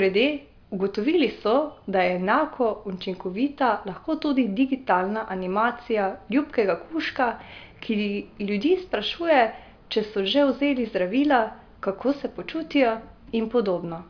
ugotovili so, da je enako učinkovita lahko tudi digitalna animacija ljubkega kužka, ki ljudi sprašuje, če so že vzeli zdravila, kako se počutijo in podobno.